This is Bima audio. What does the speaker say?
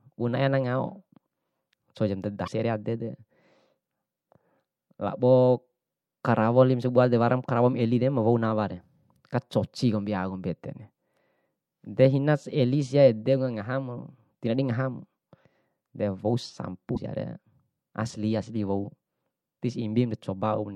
bune na'e anak ngao, coum dadahu siare edede. Labo karawo wali masabua, wara karawo ma elire ma wou naware, kacoci kombi au kombi edere. De hinasi eli sia ede ngahamu tindadi ngahamu, de wou sampu siare, asli asli wou, tis imbi coba wauni,